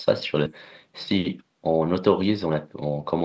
ça, sur le si on autorise, on, a- on commence